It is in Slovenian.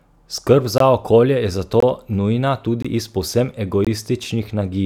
Skrb za okolje je zato nujna tudi iz povsem egoističnih